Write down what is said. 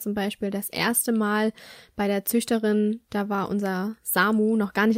zum Beispiel das erste Mal bei der Züchterin, da war unser Samu noch gar nicht